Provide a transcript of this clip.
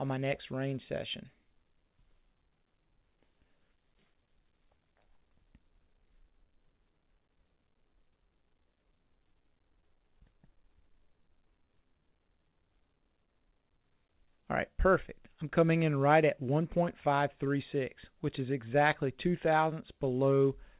on my next range session. right, perfect. I'm coming in right at 1.536, which is exactly two thousandths below